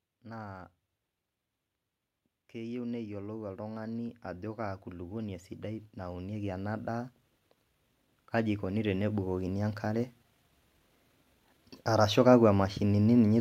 naa keyieu neyiolou oltung'ani ajo kaa kulupuoni esidai naunieki ena daa kaji eikoni tenebukokini enkare arashuu kakwa mashinini ninye